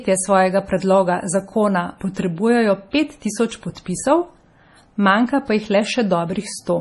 svojega predloga zakona potrebujejo pet tisoč podpisov, manjka pa jih le še dobrih sto.